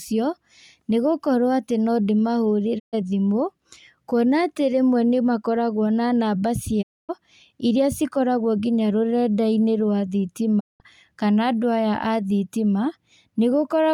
ũcio, nĩgũkorwo atĩ no ndĩmahũrĩre thimũ, kuona atĩ rĩmwe nĩmakoragwo na namba ciao, iria cikoragwo nginya rũrendainĩ rwa thitima, kana andũ aya athitima, nĩgũkoragwo